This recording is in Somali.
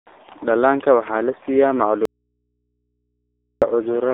Dhallaanka waxaa la siiyaa macluumaadka cudurrada.